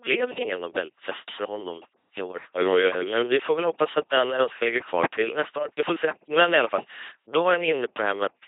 blev ingen Nobelfest för honom i år. Ja, eh, Men vi får väl hoppas att den önskan ligger kvar till nästa år. Vi får väl se. Mm. Men i alla fall, då var han inne på det här med att